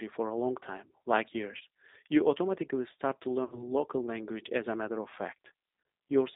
for a long time, like years, you automatically start to learn local language as a matter of fact. Your